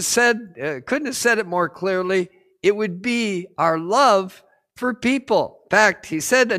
said, uh, couldn't have said it more clearly, it would be our love for people. In fact, he said, A